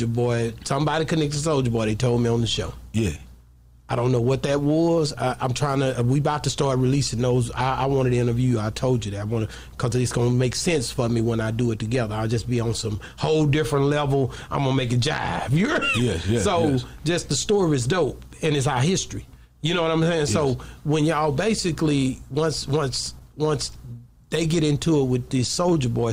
Boy. Somebody connected Soulja Boy. They told me on the show. Yeah. I don't know what that was. I, am trying to. We about to start releasing those. I, I wanted to interview. I told you that. I want to because it's gonna make sense for me when I do it together. I'll just be on some whole different level. I'm gonna make a jive. You yes, yes. So yes. just the story is dope, and it's our history. You know what I'm saying? Yes. So when y'all basically once once once they get into it with this Soulja Boy